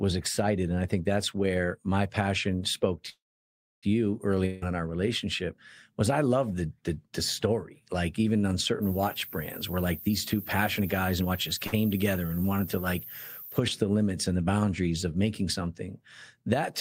was excited. And I think that's where my passion spoke to you early in our relationship was I love the, the, the, story. Like even on certain watch brands where like these two passionate guys and watches came together and wanted to like push the limits and the boundaries of making something. That